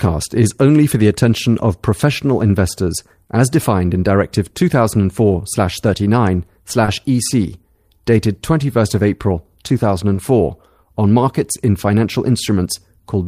podcast is only for the attention of professional investors as defined in Directive 2004/39/EC, dated 21st of April 2004, on markets in financial instruments called